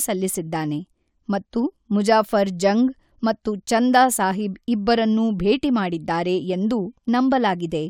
ಸಲ್ಲಿಸಿದ್ದಾನೆ ಮತ್ತು ಮುಜಾಫರ್ ಜಂಗ್ ಮತ್ತು ಚಂದಾ ಸಾಹಿಬ್ ಇಬ್ಬರನ್ನೂ ಭೇಟಿ ಮಾಡಿದ್ದಾರೆ ಎಂದು ನಂಬಲಾಗಿದೆ.